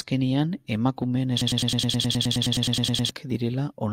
Azkenean emakumeen direla